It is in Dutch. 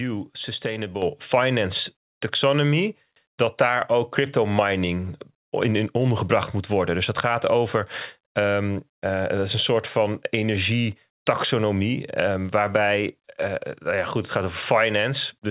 Sustainable Finance Taxonomy, dat daar ook crypto mining in, in ondergebracht moet worden. Dus dat gaat over, ehm, eh, dat is een soort van energietaxonomie, um, waarbij, eh, nou ja, goed, het gaat over finance,